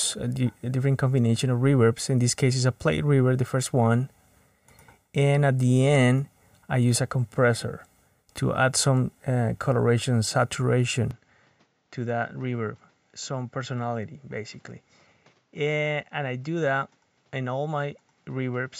a, a, different combination of reverbs in this case is a plate reverb the first one and at the end I use a compressor to add some uh, coloration saturation to that reverb some personality basically eh, and I do that in all my reverbs